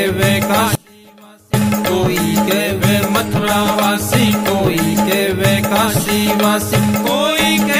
वे काशीवासी कोई के वे मथुरावासी कोई के वे काशीवासी